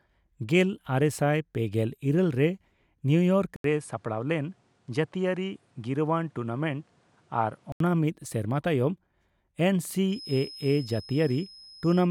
ᱜᱮᱞ ᱟᱨᱮᱥᱟᱭ ᱯᱮᱜᱮᱞ ᱤᱨᱟᱹᱞ ᱨᱮ ᱱᱤᱭᱩᱼᱤᱭᱚᱨᱠ ᱨᱮ ᱥᱟᱯᱲᱟᱣ ᱞᱮᱱ ᱡᱟᱹᱛᱤᱭᱟᱹᱨᱤ ᱜᱤᱨᱟᱹᱣᱟᱱ ᱴᱩᱨᱱᱟᱢᱮᱱᱴ ᱟᱨ ᱚᱱᱟ ᱢᱤᱫ ᱥᱮᱨᱢᱟ ᱛᱟᱭᱚᱢ ᱮᱱ ᱥᱤ ᱮ ᱮ ᱡᱟᱹᱛᱤᱭᱟᱹᱨᱤ ᱴᱩᱨᱱᱟᱢᱮᱱᱴ